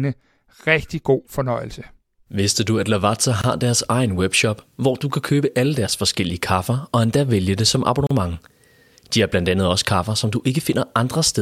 Rigtig god fornøjelse. Vidste du, at Lavazza har deres egen webshop, hvor du kan købe alle deres forskellige kaffer og endda vælge det som abonnement? De har blandt andet også kaffer, som du ikke finder andre steder